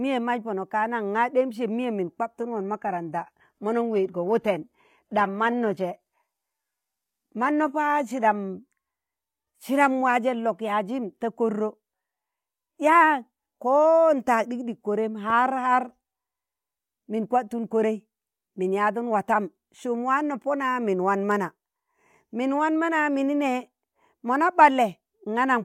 miye mas pọnọ ka nang ṇga ɗem sẹb miyem min kwaptụṇgọn makaranta monon wedgo wụtẹn ɗam mano je, mano pa sidam, sidam waajẹ nlok yaazim ta korno yaa ko n'taag ɗik ɗik korẹm har har min kwadtum kọrẹi min yaḍụn watam. sum waano pona min wan mana, min waan mana mini nẹ, mọna ɓalle nga naṇ